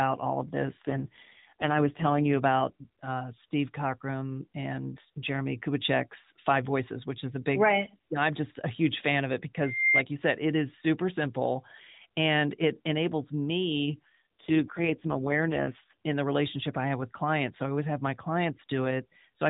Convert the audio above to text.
about all of this, and and I was telling you about uh, Steve Cockram and Jeremie Kubicek's Five Voices, which is a big, right. You know, I'm just a huge fan of it because, like you said, it is super simple and it enables me to create some awareness in the relationship I have with clients. So I always have my clients do it so I